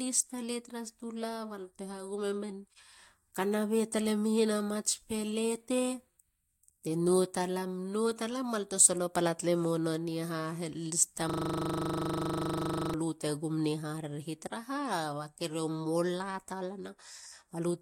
talei tru tula balte hagumemen. kana be talemien ats pelete bate nou talam. Nou talam balute solopala talem a halis te gum ne harereehi tamulu. Tara ha. a kerio e mola talana balute